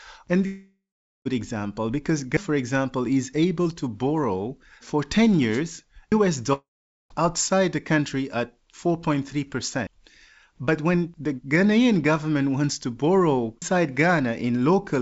And good example because Ghana, for example, is able to borrow for 10 years US outside the country at 4.3%. But when the Ghanaian government wants to borrow inside Ghana in local